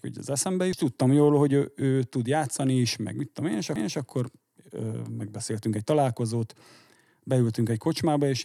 hogy az eszembe tudtam jól, hogy ő, ő tud játszani is, meg mit tudom én, és akkor ö, megbeszéltünk egy találkozót, beültünk egy kocsmába, és